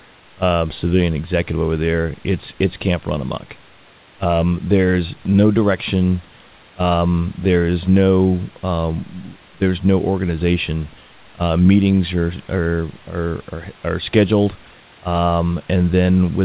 um, civilian executive over there, it's it's camp run amok. Um, there's no direction. Um, there is no um, there's no organization. Uh, meetings are are are, are, are scheduled, um, and then